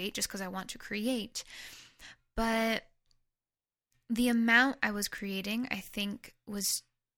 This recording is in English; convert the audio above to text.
just because I want to create. But the amount I was creating, I think, was